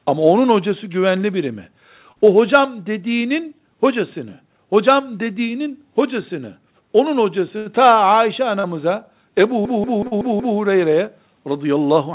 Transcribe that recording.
Ama onun hocası güvenli biri mi? O hocam dediğinin hocasını hocam dediğinin hocasını, onun hocasını ta Ayşe anamıza, Ebu Hureyre'ye radıyallahu